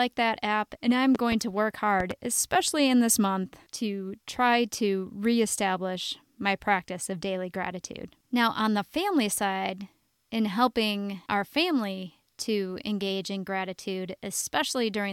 like that app, and I'm going to work hard, especially in this month, to try to reestablish my practice of daily gratitude. Now, on the family side, in helping our family to engage in gratitude, especially during